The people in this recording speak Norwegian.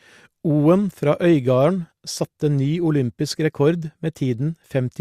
Oen fra Øygarden satte ny olympisk rekord med tiden